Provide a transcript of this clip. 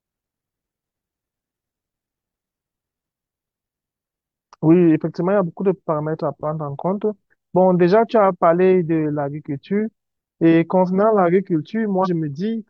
Oui, effectivement, il y a beaucoup de paramètres à prendre en compte. Bon, déjà, tu as parlé de l'agriculture. Et concernant l'agriculture, moi, je me dis,